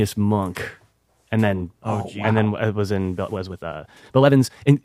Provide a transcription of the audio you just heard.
Monk, and then oh, oh and wow. then was in was with uh, Bill Evans and